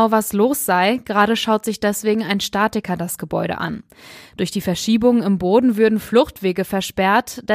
was los sei. Gerade schaut sich deswegen ein Statiker das Gebäude an. Durch die Verschiebung im Boden würden Fluchtwege versperrt.